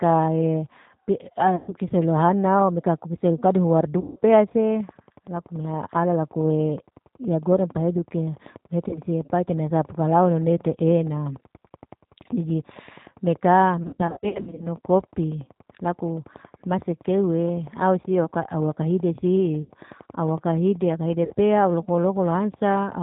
ala kukisa lohana'o, meka kukis sha huar dua pea, se laku meha ala laku iya goreng pehiduke, mehete mese paeta nasa pukalawanu mete e'ena, jadi meka, meka pea menunu kopi laku mase keu e, au siu au haka hide si au aka hide, aka hide pea au loko-loko lohansa